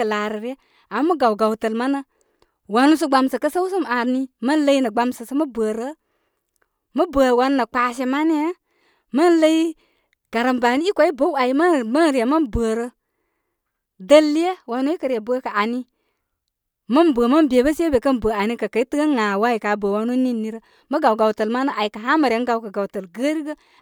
laa rə ryə. Ama mə gaw gawtəl manə. wanuu sə gbamsə kə səwsəm aani mə ləy nə gbamsə sə mə bə rə. Mə bə wan nə kpashe manee. Mən ləy karambani i kawi bəw aa ai mən, mə re mə bə' rə. Dəle wanu i kə re bə kə' ani, mən bə mən be bə sai be kən bə' ani kə' kəy təə ən ghə waa ai kə' aa bə wanu nini rə. Mə gaw gawtəl manturn. Aykə ha mə ren gawkə gawtəl gərigə.